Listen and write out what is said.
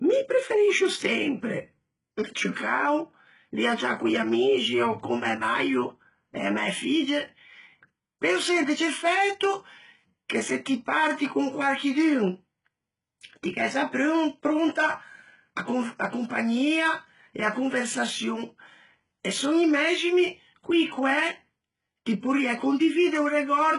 Mi preferiscio sempre, m'é ciù cao, viagiâ con i amixi, ò con mæ maio e e mæ figge, pe-o semplice fæto che se ti parti con quarchidun ti gh'æ za pronta a conversaçion, a compagnia e a conversaçion e son i mæximi co-i quæ ti porriæ condividde o regòrdo